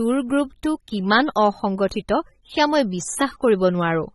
Tour গ্ৰুপটো কিমান অসংগঠিত সেয়া মই বিশ্বাস কৰিব নোৱাৰোঁ।